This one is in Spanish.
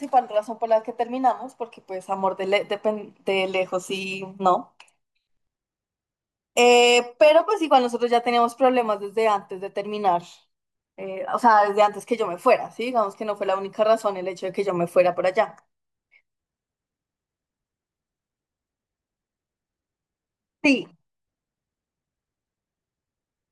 principal razón por la que terminamos, porque pues amor de, le- de pen- de lejos sí, no. Eh, pero pues igual nosotros ya teníamos problemas desde antes de terminar, eh, o sea, desde antes que yo me fuera, ¿sí? Digamos que no fue la única razón el hecho de que yo me fuera por allá. Sí,